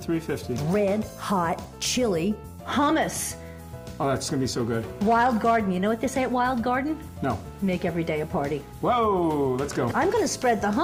350. Red hot chili hummus. Oh, that's gonna be so good. Wild Garden. You know what they say at Wild Garden? No. Make every day a party. Whoa, let's go. I'm gonna spread the